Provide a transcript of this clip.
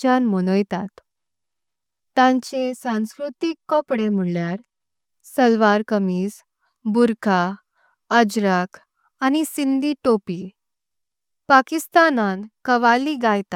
म्हणोइतात तांचे। सांस्कृतिक कपडे म्हळेयर सलवार कमीज बुरखा। अज्रक आनी सिंधी टोप कौसत पाकिस्तानान। कव्वाली गायतात